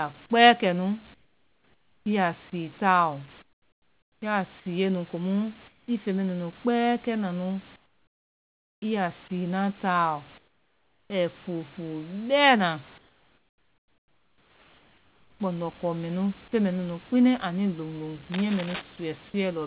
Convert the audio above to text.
kpɛ kɛ nu. Ii ya sii taaɔ. Ya siiɛ nu, komu ii feŋ mɛ nunu kpɛ kɛna nu, ii ya siina taaɔ ai fufuu bɛna. Kpɔŋdɔkɔ mɛ u, feŋ mɛ nunu kiinɛi anu loŋloŋ nyiiɛ mɛ nu suuɛ suuɛ lɔ